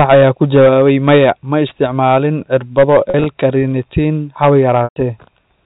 ayaa ku jawaabay: "Maya, ma isticmaalin irbado L-carnitine haba yaraatee."